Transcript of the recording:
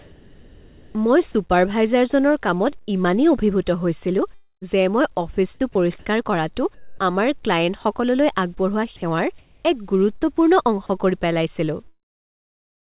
মই চুপাৰভাইজাৰজনৰ কামত ইমানেই অভিভূত হৈছিলো যে মই অফিচটো পৰিষ্কাৰ কৰাতোঁ আমাৰ ক্লায়েণ্টসকললৈ আগবঢ়োৱা সেৱাৰ এক গুৰুত্বপূৰ্ণ অংশ কৰি পেলাইছিলোঁ।